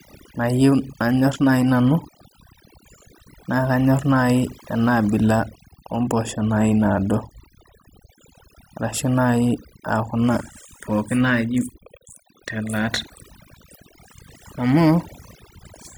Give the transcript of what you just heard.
nanyor nai nanu nakanyor enaabila ompoosho naado ashu nai kuna pokki nai telaat amu